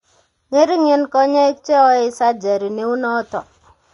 "Ng'ering'en konyoik che oei surgery neunoto .